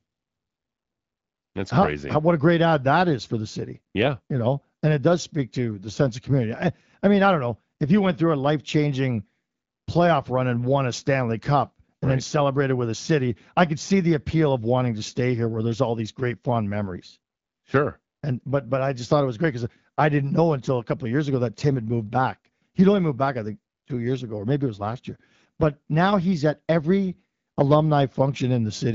That's how, crazy. How, what a great ad that is for the city. Yeah. You know, and it does speak to the sense of community. I, I mean, I don't know. If you went through a life changing playoff run and won a Stanley Cup and right. then celebrated with a city, I could see the appeal of wanting to stay here where there's all these great fond memories. Sure. And but but I just thought it was great because I didn't know until a couple of years ago that Tim had moved back. He'd only moved back, I think, two years ago, or maybe it was last year. But now he's at every alumni function in the city